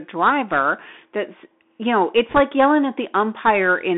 driver. That's you know, it's like yelling at the umpire in